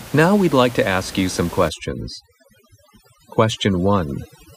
Now we'd like to ask you some questions. Question 1.